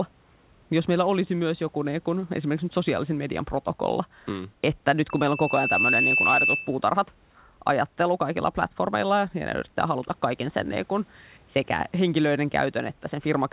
jos meillä olisi myös joku niin kuin, esimerkiksi nyt sosiaalisen median protokolla, mm. että nyt kun meillä on koko ajan tämmöinen niin kuin aidatut puutarhat, ajattelu kaikilla platformeilla ja ne niin yrittää haluta kaiken sen niin kun sekä henkilöiden käytön että sen firmakäytön